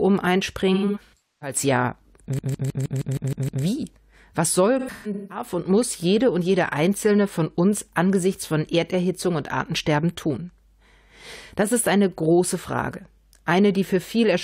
einspringen? Und falls ja, wie? Was soll, kann, darf und muss jede und jede einzelne von uns angesichts von Erderhitzung und Artensterben tun? Das ist eine große Frage. Eine, die für viel